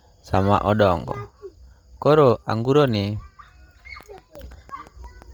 sama odongo. Koro anguro ni